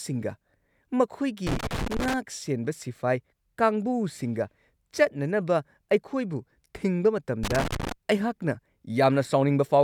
ꯇꯧꯕꯁꯤꯡꯒ ꯃꯈꯣꯏꯒꯤ ꯉꯥꯛꯁꯦꯟꯕ ꯁꯤꯐꯥꯏ ꯀꯥꯡꯕꯨꯁꯤꯡꯒ ꯆꯠꯅꯅꯕ ꯑꯩꯈꯣꯏꯕꯨ ꯊꯤꯡꯕ ꯃꯇꯝꯗ ꯑꯩꯍꯥꯛꯅ ꯌꯥꯝꯅ ꯁꯥꯎꯅꯤꯡꯕ ꯐꯥꯎꯋꯤ